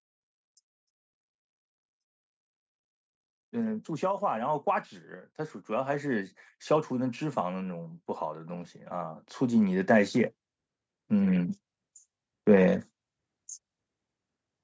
嗯，助消化，然后刮脂，它主主要还是消除那脂肪的那种不好的东西啊，促进你的代谢，嗯，对，